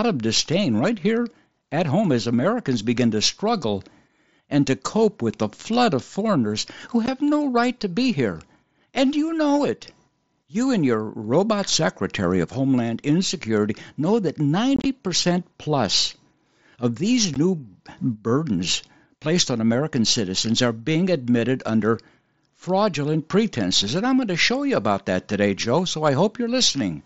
of disdain right here at home as Americans begin to struggle and to cope with the flood of foreigners who have no right to be here and you know it. You and your robot secretary of Homeland Insecurity know that 90% plus of these new burdens placed on American citizens are being admitted under fraudulent pretenses. And I'm going to show you about that today, Joe, so I hope you're listening.